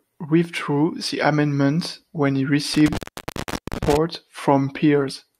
withdrew the amendment when it received support from peers.